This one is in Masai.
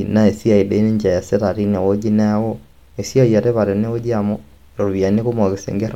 naa esiai dei ninche easita teine weji naaku esiai etipat eneweji amu ropiyiani kumok sinkir